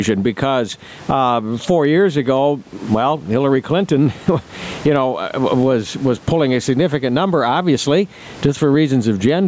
Because uh, four years ago, well, Hillary Clinton, you know, uh, was was pulling a significant number, obviously, just for reasons of gender.